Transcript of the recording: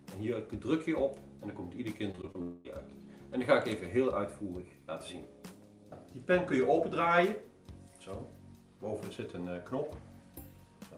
En hier druk je op en dan komt iedere keer een druppel olie uit. En die ga ik even heel uitvoerig laten zien. Die pen kun je opendraaien. Zo. Boven zit een eh, knop. Zo,